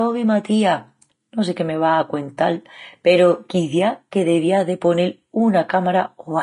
probi Matías. No sé qué me vas a cuental peru quiciás que deviás de ponel una cámara o